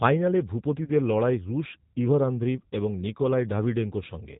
ফাইনালে ভূপতিদের লড়াই রুশ ইভর আন্দ্রিভ এবং নিকোলাই ডাভিডেঙ্কোর সঙ্গে